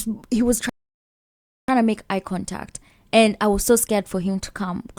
he was trying to make eye contact and I was so scared for him to come